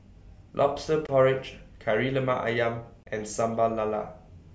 Lobster Porridge Kari Lemak Ayam and Sambal Lala